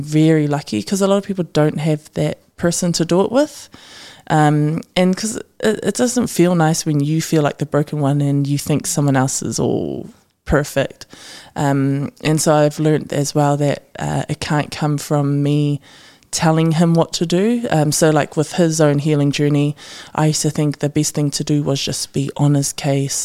very lucky because a lot of people don't have that person to do it with. Um, and because it, it, doesn't feel nice when you feel like the broken one and you think someone else is all perfect. Um, and so I've learned as well that uh, it can't come from me telling him what to do. Um, so, like with his own healing journey, I used to think the best thing to do was just be on his case,